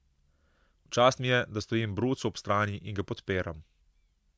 V čast mi je, da stojim Brucu ob strani in ga podpiram.